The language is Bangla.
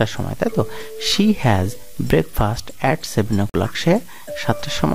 সময় তাই তো she has breakfast at seven o'clock সে সাতটার সময়